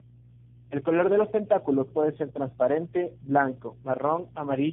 El color de los tentáculos puede ser transparente, blanco, marrón, amarillo